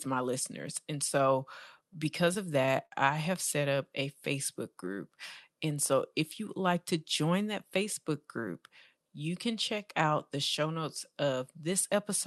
my listeners. And so, because of that, I have set up a Facebook group. And so, if you would like to join that Facebook group, you can check out the show notes of this episode